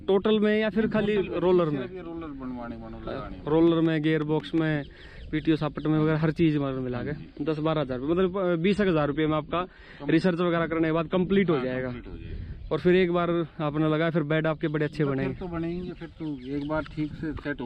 total में या फिर खाली रोलर में रोलर बनवाने रोलर में गेयर बॉक्स में पीटीओ सापट में वगैरह हर चीज़ मतलब मिला के हाँ दस बारह हज़ार रुपये मतलब बीस एक हज़ार रुपये में आपका रिसर्च वगैरह करने के बाद कंप्लीट हाँ, हो जाएगा और फिर एक बार आपने लगा फिर बेड आपके बड़े अच्छे तो बनेंगे तो बनेंगे फिर तो एक बार ठीक से सेट